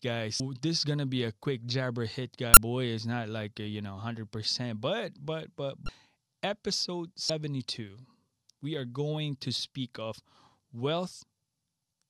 guys. So this is gonna be a quick jabber hit, guys. boy is not like a, uh, you know 100%, but but but Episode 72. We are going to speak of wealth